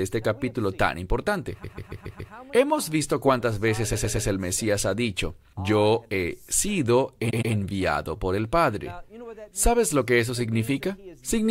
este capítulo tan importante. Hemos visto cuántas veces el Mesías ha dicho, yo he sido enviado por el Padre. ¿Sabes lo que eso significa? Significa